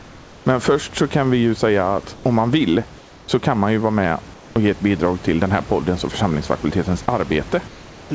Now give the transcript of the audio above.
Men först så kan vi ju säga att om man vill så kan man ju vara med och ge ett bidrag till den här poddens och församlingsfakultetens arbete. Till